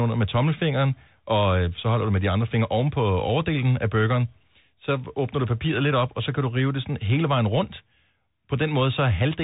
under med tommelfingeren, og øh, så holder du med de andre fingre oven på overdelen af burgeren. Så åbner du papiret lidt op, og så kan du rive det sådan hele vejen rundt. På den måde, så er halvdelen